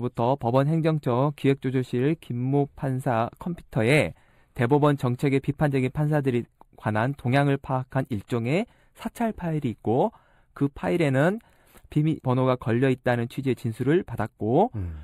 법원 행정처 기획조조실 김모 판사 컴퓨터에 대법원 정책의 비판적인 판사들이 관한 동향을 파악한 일종의 사찰 파일이 있고 그 파일에는 비밀번호가 걸려 있다는 취지의 진술을 받았고 음.